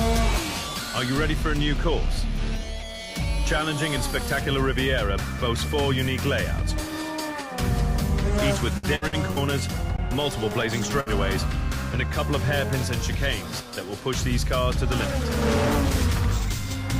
Are you ready for a new course? Challenging and spectacular Riviera boasts four unique layouts, each with daring corners, multiple blazing straightaways, and a couple of hairpins and chicanes that will push these cars to the limit.